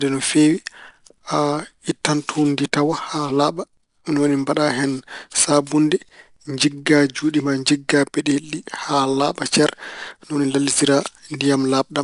no feewi, a ittan tuundi ndi tawa haa laaɓa, ni woni mbaɗa hen saabunnde, njigga juuɗe ma, njigga peɗeeli ɗi haa laaɓa cer. Ni woni lallitira ndiyam laaɓɗam.